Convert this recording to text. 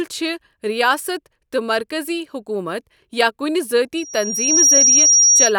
چھ ریاست تہٕ مرکزی حکومت یا کُنہِ ذٲتی تنظیٖمہِ ذریعہٕ